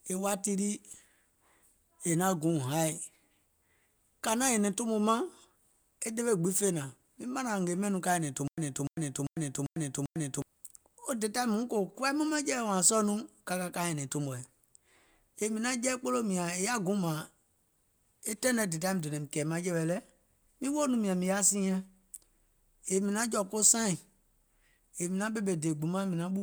e wati lii è naŋ guùŋ haì, kà naȧŋ nyɛ̀nɛ̀ŋ tòmo maŋ e ɗewe gbiŋ fè naȧŋ, miŋ manȧŋ ngèè ɓɛìŋ ka nyɛ̀nɛ̀ŋ tòmo wo dèdaim wuŋ kòò wò kùwȧìm nɔŋ maŋjɛ̀wɛ wȧȧŋ sɔɔ̀ ka ka ka nyɛ̀nɛ̀ŋ tòmoɛ̀, yèè mìŋ naŋ jɛi kpoloo mìȧŋ miŋ woò nɔŋ mìȧŋ mìŋ yaȧ siinyɛ̀ŋ, yèè mìŋ naŋ jɔ̀ ko saaìŋ yèè mìŋ naŋ ɓèmè dèè gbùmaȧŋ mìŋ naŋ